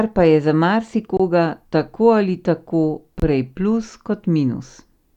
pa je za marsikoga tako ali tako prej plus kot minus.